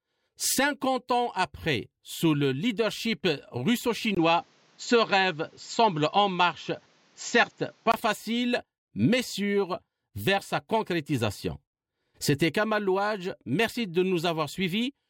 50 ans après, sous le leadership russo-chinois, ce rêve semble en marche, certes pas facile, mais sûr, vers sa concrétisation. C'était Kamal Louage, merci de nous avoir suivis.